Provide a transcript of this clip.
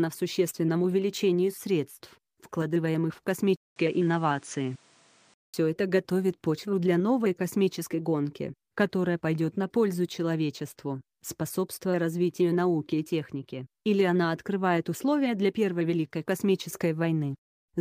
в существенном увеличении средств, вкладываемых в космические инновации. Все это готовит почву для новой космической гонки, которая пойдет на пользу человечеству способствуя развитию науки и техники, или она открывает условия для Первой Великой космической войны?